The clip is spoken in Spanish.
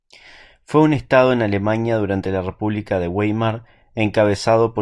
Fue un estado en Alemania durante la República de Weimar, encabezado por